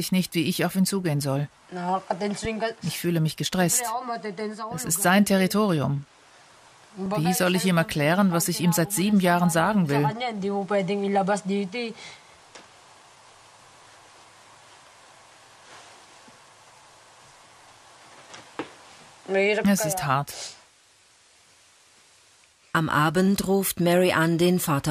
ich nicht, wie ich auf ihn zugehen soll. Ich fühle mich gestresst. Es ist sein Territorium. Wie soll ich ihm erklären, was ich ihm seit sieben Jahren sagen will? Es ist hart. Am Abend ruft Mary Ann den Vater